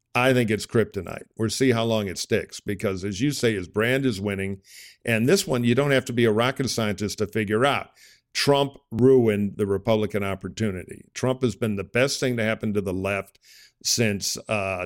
I think it's kryptonite. We'll see how long it sticks because, as you say, his brand is winning. And this one, you don't have to be a rocket scientist to figure out. Trump ruined the Republican opportunity. Trump has been the best thing to happen to the left since uh,